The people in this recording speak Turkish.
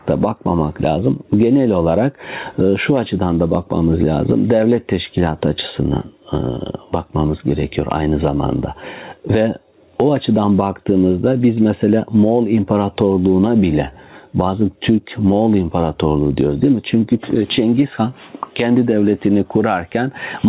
da bakmamak lazım. Genel olarak e, şu açıdan da bakmamız lazım. Devlet teşkilatı açısından e, bakmamız gerekiyor aynı zamanda. Ve o açıdan baktığımızda biz mesela Moğol İmparatorluğu'na bile bazı Türk Moğol İmparatorluğu diyoruz değil mi? Çünkü e, Çengiz Han kendi devletini kurarken